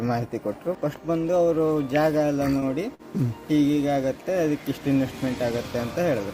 ಮಾಹಿತಿ ಕೊಟ್ಟರು ಫಸ್ಟ್ ಬಂದು ಅವರು ಜಾಗ ಎಲ್ಲ ನೋಡಿ ಹೀಗೀಗಾಗತ್ತೆ ಅದಕ್ಕೆ ಇಷ್ಟು ಇನ್ವೆಸ್ಟ್ಮೆಂಟ್ ಆಗುತ್ತೆ ಅಂತ ಹೇಳಿದ್ರು